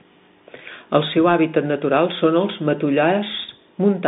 El seu hàbitat natural són els matollars